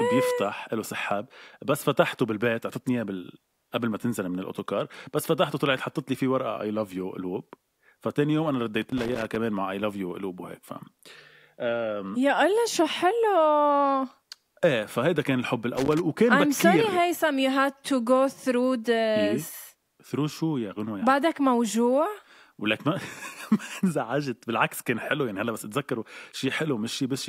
بيفتح إيه. له سحاب بس فتحته بالبيت اعطتني اياه بال... قبل ما تنزل من الاوتوكار بس فتحته طلعت حطت لي فيه ورقه اي لاف يو قلوب فتاني يوم انا رديت لها اياها كمان مع اي لاف يو قلوب وهيك فاهم يا الله شو حلو ايه فهيدا كان الحب الاول وكان I'm بكير I'm sorry هيثم you had to go through إيه؟ this through ثرو شو يا غنوة بعدك موجوع؟ ولك ما ما انزعجت بالعكس كان حلو يعني هلا بس اتذكره شيء حلو مش شيء بشع